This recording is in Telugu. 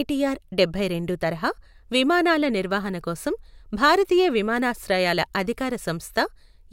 ఏటీఆర్ డెబ్బై రెండు తరహా విమానాల నిర్వహణ కోసం భారతీయ విమానాశ్రయాల అధికార సంస్థ,